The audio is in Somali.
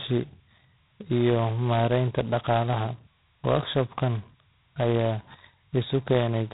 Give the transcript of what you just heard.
iyo maaraynta dhaqaalaha. Workshop kan ayaa isu keenay